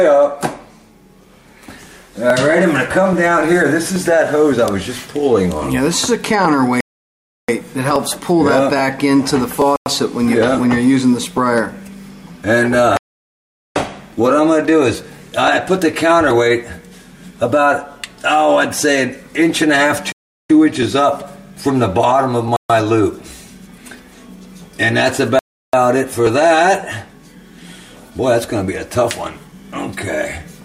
up. All right, I'm gonna come down here. This is that hose I was just pulling on. Yeah, this is a counterweight that helps pull yeah. that back into the faucet when you yeah. when you're using the sprayer. And uh, what I'm gonna do is I put the counterweight about oh I'd say an inch and a half, two inches up from the bottom of my loop. And that's about it for that. Boy, that's going to be a tough one. Okay.